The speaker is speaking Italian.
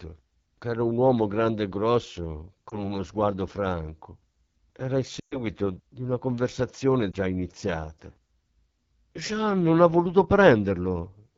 che era un uomo grande e grosso, con uno sguardo franco era il seguito di una conversazione già iniziata. Jean non ha voluto prenderlo,